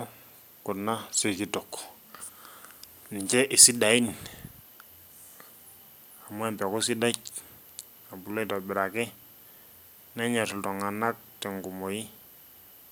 kuna sikitok ninche isidain amu empeku sidai natubulua aitobiraki nanyor iltung'anak tenkumoi